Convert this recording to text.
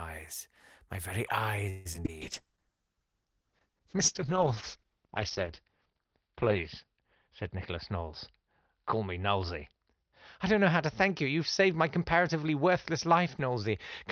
eyes. My very eyes, indeed. Mr. Knowles, I said. Please, said Nicholas Knowles. Call me Knowlesy. I don't know how to thank you. You've saved my comparatively worthless life, Knowlesy.